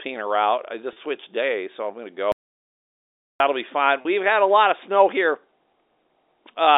Alpena route. I just switched days, so I'm going to go. That'll be fine. We've had a lot of snow here. Uh,